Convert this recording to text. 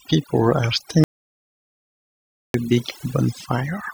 people are standing a big bonfire.